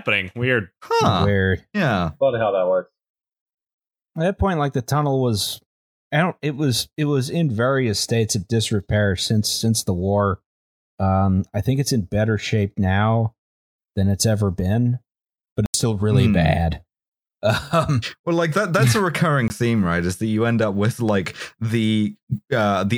happening. Weird. Huh. Weird. Yeah. the how that works. At that point, like the tunnel was, I don't. It was it was in various states of disrepair since since the war. Um, I think it's in better shape now than it's ever been, but still really mm. bad. Um, well, like that—that's a recurring theme, right? Is that you end up with like the uh, the